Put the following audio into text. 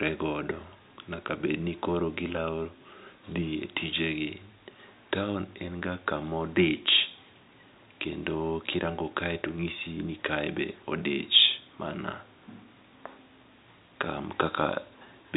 godo, nyaka bedni koro gilawo dhi e tijegi. Taon en ga kamodich, kendo kirango kae to ng'isi ni kae be odich mana kaka